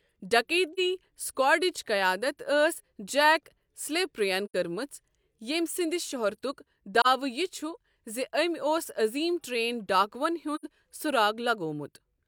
ڈکیتی سکواڈٕچ قیادت ٲس جیک سلیپر یَن کٔرمٕژ، ییٚمۍ سٕنٛدِ شہرتُک داوٕ یہِ چھُ زِ أمۍ اوس عظیم ٹرین ڈاکووَن ہُنٛد سراغ لگومُت۔